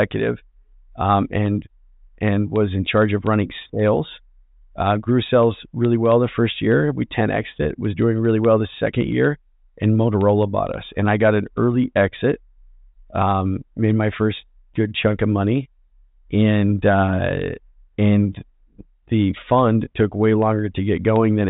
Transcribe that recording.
executive, um, and and was in charge of running sales. Uh, grew sales really well the first year. We 10xed it. Was doing really well the second year, and Motorola bought us. And I got an early exit. Um, made my first good chunk of money, and uh, and the fund took way longer to get going than